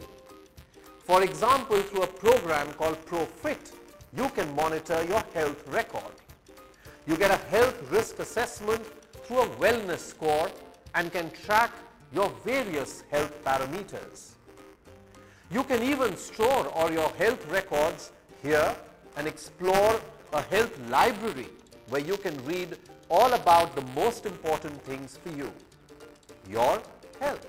For example, through a program called ProFit, you can monitor your health record. You get a health risk assessment through a wellness score and can track your various health parameters. You can even store all your health records here and explore a health library where you can read all about the most important things for you, your health.